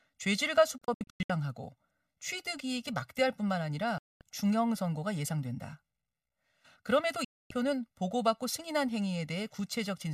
죄질과 수법이 불량하고 취득이익이 막대할 뿐만 아니라 중형 선고가 예상된다. 그럼에도 대표는 보고받고 승인한 행위에 대해 구체적